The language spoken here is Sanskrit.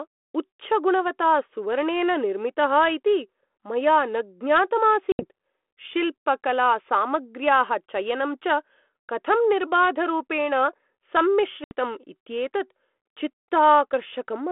उच्चगुणवता सुवर्णेन निर्मितः इति मया न ज्ञातम् आसीत्, शिल्पकलासामग्र्याः चयनं च कथं निर्बाधरूपेण सम्मिश्रितम् इत्येतत् चित्ताकर्षकम्